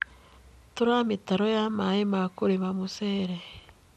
Tura mĩtaro ya Mai ma kũrĩma mũcere.